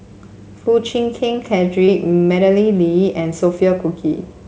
Foo Chee Keng Cedric Madeleine Lee and Sophia Cooke